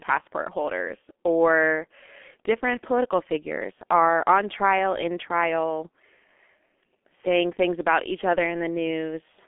passport holders, or different political figures are on trial, in trial, saying things about each other in the news.